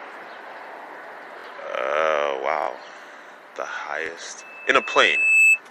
Uh, wow. The highest? In a plane.